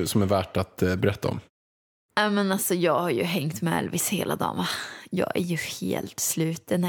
som är värt att eh, berätta om? men alltså, jag har ju hängt med Elvis hela dagen. Va? Jag är ju helt slut. Den här